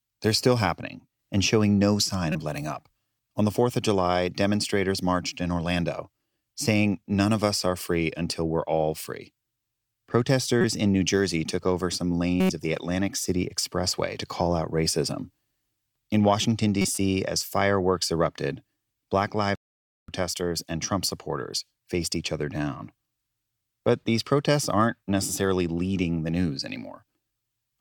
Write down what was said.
they're still happening and showing no sign of letting up. On the 4th of July, demonstrators marched in Orlando, saying, None of us are free until we're all free. Protesters in New Jersey took over some lanes of the Atlantic City Expressway to call out racism. In Washington, D.C., as fireworks erupted, Black Lives protesters and Trump supporters faced each other down. But these protests aren't necessarily leading the news anymore.